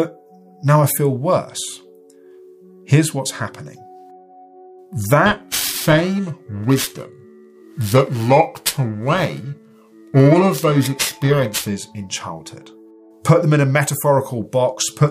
but now I feel worse. Here's what's happening. That same wisdom that locked away all of those experiences in childhood, put them in a metaphorical box, put